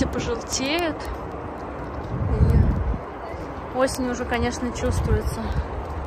пожелтеют. И осень уже, конечно, чувствуется